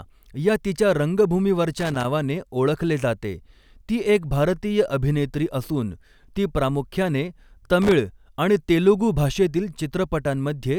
या तिच्या रंगभूमीवरच्या नावाने ओळखले जाते, ती एक भारतीय अभिनेत्री असून ती प्रामुख्याने तमिळ आणि तेलुगू भाषेतील चित्रपटांमध्ये